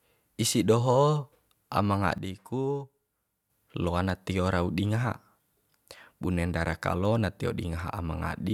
isi doho ama ngadi ku loa na tio rau di ngaha bune ndara kalo na tio di ngaha ama ngadi